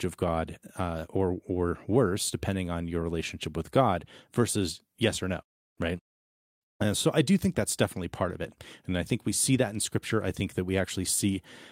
of God uh, or, or worse, depending on your relationship with God, versus yes or no? Uh, so I do think that's definitely part of it. And I think we see that in scripture. I think that we actually see